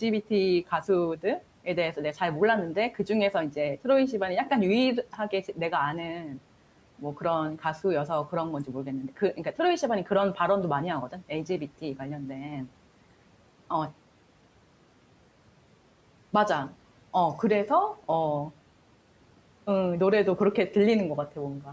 LGBT 가수들에 대해서 내가 잘 몰랐는데 그 중에서 이제 트로이 시반이 약간 유일하게 제- 내가 아는 뭐 그런 가수여서 그런 건지 모르겠는데 그 그러니까 트로이 시반이 그런 발언도 많이 하거든. LGBT 관련된. 어, 맞아. 어, 그래서 어, 응, 노래도 그렇게 들리는 것 같아, 뭔가.